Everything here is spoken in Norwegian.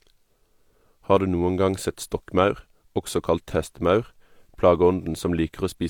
Har du noen gang sett stokkmaur, også kalt hestemaur, plageånden som liker å spise